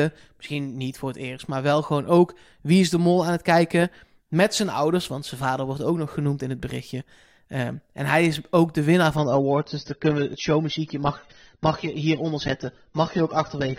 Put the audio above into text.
misschien niet voor het eerst, maar wel gewoon ook Wie is de Mol aan het kijken met zijn ouders, want zijn vader wordt ook nog genoemd in het berichtje. Eh, en hij is ook de winnaar van de award. Dus dan kunnen we het showmuziekje mag, mag je hieronder zetten. Mag je ook achterwege